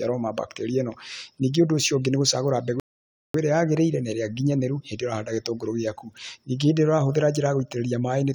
ma bacteria ĩno. Ningĩ ũndũ ũcio ũngĩ nĩ gũcagũra mbegũ ĩrĩa yagĩrĩire na ĩrĩa nginyanĩru hĩndĩ ĩrĩa ũrahanda gĩtũngũrũ gĩaku. Ningĩ hĩndĩ ĩrĩa ũrahũthĩra njĩra ya gũitĩrĩria maĩ nĩ